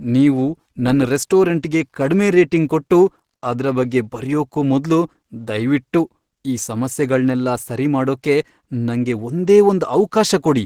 ನೀವು ನನ್ ರೆಸ್ಟೋರೆಂಟ್ಗೆ ಕಡ್ಮೆ ರೇಟಿಂಗ್ ಕೊಟ್ಟು ಅದ್ರ ಬಗ್ಗೆ ಬರಿಯೊಕ್ಕೂ ಮೊದ್ಲು ದಯ್ವಿಟ್ಟು ಈ ಸಮಸ್ಯೆಗಳ್ನೆಲ್ಲ ಸರಿ ಮಾಡೋಕ್ಕೆ ನಂಗೆ ಒಂದೇ ಒಂದ್ ಅವ್ಕಾಶ ಕೊಡಿ.